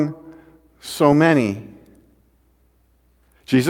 so many? Jesus